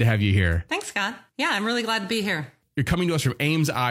to have you here. Thanks, Scott. Yeah, I'm really glad to be here. You're coming to us from Ames,